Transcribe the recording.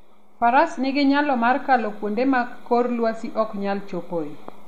Faras nigi nyalo mar kalo kuonde ma kor lwasi ok nyal chopoe.